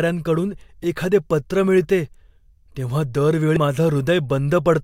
अधिकाऱ्यांकडून एखादे पत्र मिळते तेव्हा दर वेळी माझं हृदय बंद पडतं.